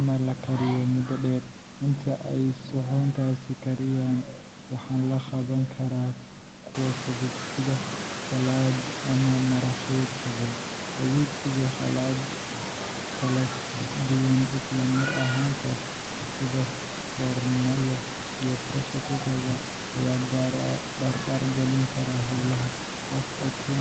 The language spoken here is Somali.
ama la kariyo muddo dheer. Inta ay suxuuntaasi kariyaan, waxaa la qaban karaa kuwa fudud sida salad ama maraqyo qabow. Adeegsiga qalab kala duwan isla mar ahaantaas, sida foornada iyo pressure cooker, ayaa dardar galin kara howlaha, taas oo